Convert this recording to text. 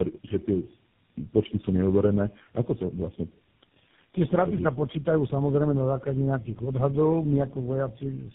overi- že tie počty sú neuverené. Ako sa vlastne Tie straty sa počítajú samozrejme na základe nejakých odhadov. My ako vojaci si